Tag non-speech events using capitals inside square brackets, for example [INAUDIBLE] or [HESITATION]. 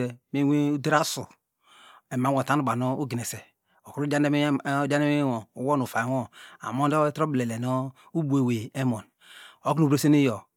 inwiuder asu emanwo otambanu uginese okru [HESITATION] idiante irurimo wo nu ufanyiro amonde treoble mu ubuawey emon okunuvresen iyo